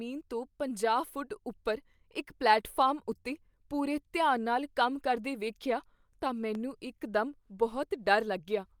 ਤੋਂ ਪੰਜਾਹ ਫੁੱਟ ਉੱਪਰ ਇੱਕ ਪਲੇਟਫਾਰਮ ਉੱਤੇ ਪੂਰੇ ਧਿਆਨ ਨਾਲ ਕੰਮ ਕਰਦੇ ਵੇਖਿਆ ਤਾਂ ਮੈਨੂੰ ਇੱਕ ਦਮ ਬਹੁਤ ਡਰ ਲੱਗਿਆ